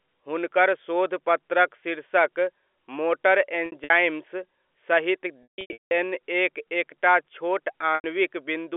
हुनकर शोधपत्रक शीर्षक मोटर एन्जाइम्स सहित डिएनएक एकटा छोट आणविक बिन्दु